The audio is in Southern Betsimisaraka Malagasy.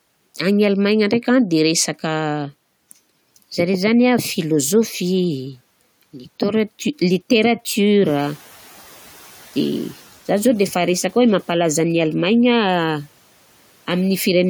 Agny Allemagne ndraika resaka zare zany a philosophe i, littôratu- littérature a, de zany zô defa resaka hoe mampalaza an'ny Allemagne amin'ny firenena